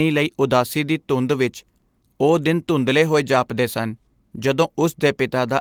ਲਈ ਉਦਾਸੀ ਦੀ ਧੁੰਦ ਵਿਚ ਉਹ ਦਿਨ ਧੁੰਦਲੇ ਹੋਏ ਜਾਪਦੇ ਸਨ ਜਦੋਂ ਉਸ ਦੇ ਪਿਤਾ ਦਾ